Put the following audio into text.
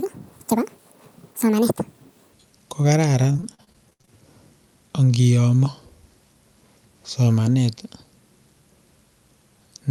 chebo somanet kokararan angiyomo somanet